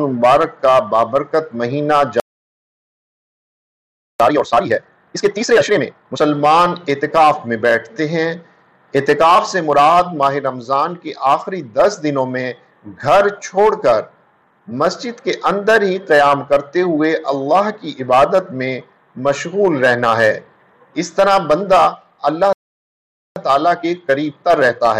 मुबारक का बाबरकत महीना जारी और सारी है इसके तीसरे अशरे में मुसलमान एतकाफ़ में बैठते हैं एतकाफ़ से मुराद माह रमज़ान के आखिरी दस दिनों में घर छोड़कर मस्जिद के अंदर ही क़्याम करते हुए अल्लाह की इबादत में मशगूल रहना है इस तरह बंदा अल्लाह ताला के करीब तर रहता